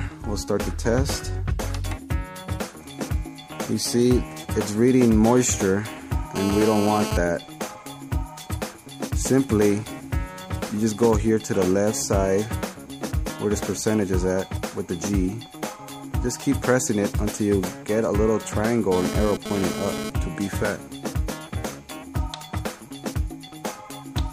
we'll start the test. You see, it's reading moisture, and we don't want that. Simply, you just go here to the left side, where this percentage is at, with the G. Just keep pressing it until you get a little triangle or an arrow pointing up to be fat.